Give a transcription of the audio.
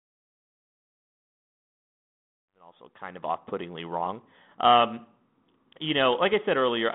Amazon recommendations that are less like creepy, invasive, and also kind of off-puttingly wrong. Um, you know, like I said earlier,